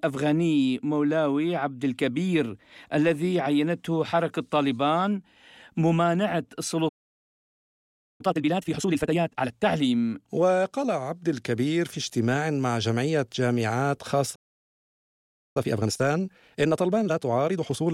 الافغاني مولاوي عبد الكبير الذي عينته حركه طالبان ممانعه سلطات البلاد في حصول الفتيات على التعليم. وقال عبد الكبير في اجتماع مع جمعيه جامعات خاصه في افغانستان ان طالبان لا تعارض حصول